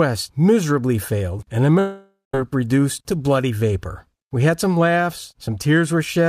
quest miserably failed, and a member group reduced to bloody vapor. We had some laughs, some tears were shed,